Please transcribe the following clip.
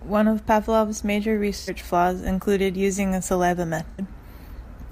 one of Pavlov's major research flaws included using a saliva method.